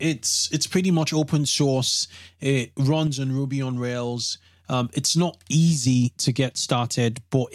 it's it's pretty much open source. It runs on Ruby on Rails. Um, it's not easy to get started, but